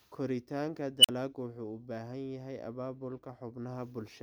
Koritaanka dalaggu wuxuu u baahan yahay abaabulka xubnaha bulshada.